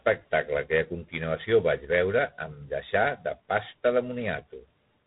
L’espectacle que a continuació vaig veure em deixà de pasta de moniato.